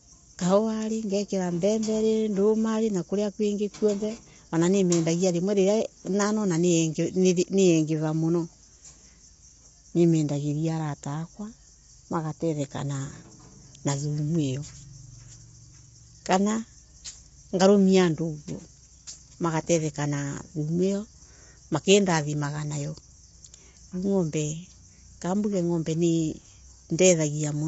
kahowa mbembe ndumari na kuria kwingi kuothe ana nimendagia rimwe na non ani yingeva muno ngenderia avata akwa magatetheka na thumu io kana ngarumia andu magatetheka makindathimaga nayo, ngombe kambuge ngombe nindethagia